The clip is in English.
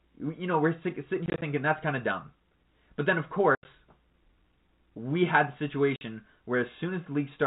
you know we're sitting here thinking that's kind of dumb but then of course we had the situation where as soon as the league starts